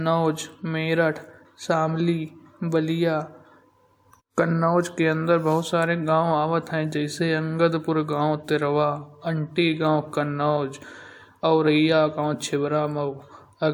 कन्नौज, मेरठ, शामली, बलिया। कन्नौज के अंदर बहुत सारे गाँव आवत हैं। जैसे अंगदपुर गाँव तिरवा आंटी गाँव कन्नौज, औरैया गाँव, छिबरामऊ,